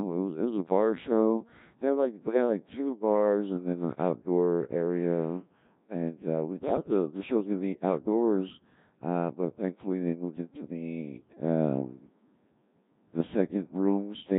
it was it was a bar show. They have like they had like two bars and then an outdoor area, and uh, we thought the the show was gonna be outdoors, uh, but thankfully they moved it to the um, the second room